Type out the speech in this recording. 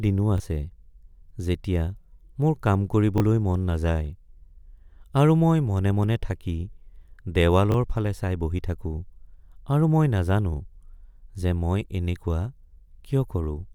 দিনো আছে যেতিয়া মোৰ কাম কৰিবলৈ মন নাযায় আৰু মই মনে মনে থাকি দেৱালৰ ফালে চাই বহি থাকো আৰু মই নাজানো যে মই এনেকুৱা কিয় কৰো।